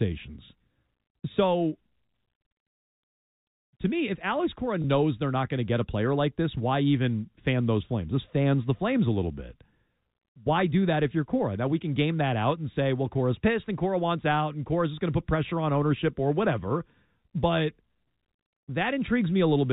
conversations. So to me, if Alex Cora knows they're not going to get a player like this, why even fan those flames? This fans the flames a little bit. Why do that if you're Cora? Now we can game that out and say, well, Cora's pissed and Cora wants out and Cora's just going to put pressure on ownership or whatever. But that intrigues me a little